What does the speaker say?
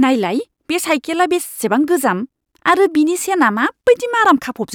नायलाय बे साइखेला बेसेबां गोजाम आरो बेनि चेनआ माबायदि माराम खाफबजोबनाय!